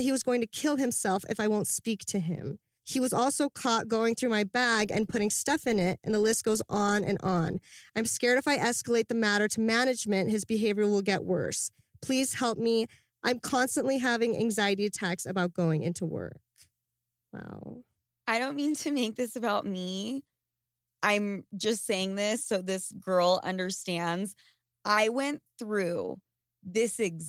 he was going to kill himself if I won't speak to him. He was also caught going through my bag and putting stuff in it, and the list goes on and on. I'm scared if I escalate the matter to management, his behavior will get worse. Please help me. I'm constantly having anxiety attacks about going into work. Wow. I don't mean to make this about me. I'm just saying this so this girl understands I went through this